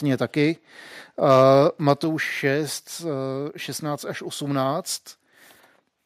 taky, uh, Matouš 6, uh, 16 až 18.